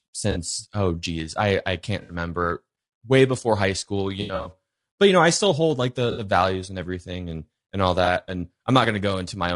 since oh geez i i can't remember way before high school you know but you know i still hold like the values and everything and and all that. And I'm not going to go into my